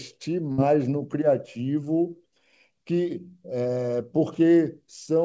investir mais no criativo que é, porque